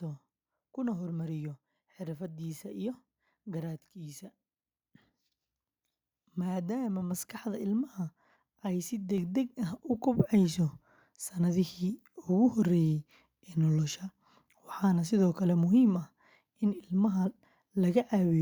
kuna horumariyo xirfadiisa iyo garaadkiisa, maadaama maskaxda ilmaha ay si degdeg ah u kobcayso sannadihii ugu horreeyay ee nolosha, waxaana sidoo kale muhiim ah in ilmaha laga caawiyo